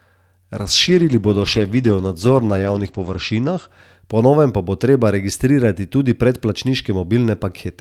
Razširili bodo še videonadzor na javnih površinah, po novem pa bo treba registrirati tudi predplačniške mobilne pakete.